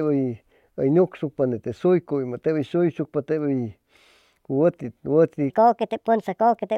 hʉy nucsucpa suycuymʉ tep hʉy suysucpa tep hʉy wʉti wʉti kʉque te pʉnza kʉque tep